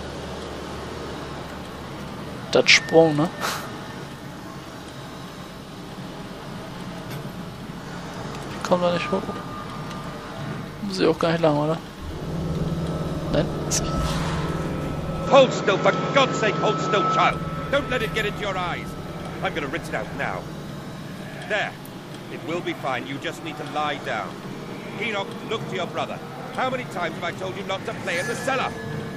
das Sprung, ne? Die kommen da nicht hoch. Muss ich auch gar nicht lang, oder? Nein, ist nicht. Hold still, for God's sake, hold still, child. Don't let it get into your eyes. I'm gonna rinse it out now. There. It will be fine. You just need to lie down. Enoch, look to your brother. How many times have I told you not to play in the cellar?